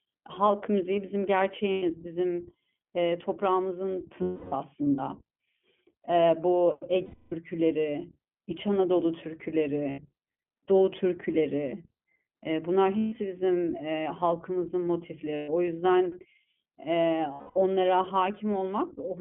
halk müziği bizim gerçeğimiz, bizim e, toprağımızın tınısı aslında. Ee, bu Ege türküleri, İç Anadolu türküleri, Doğu türküleri, e, bunlar hepsi bizim e, halkımızın motifleri. O yüzden... Ee, onlara hakim olmak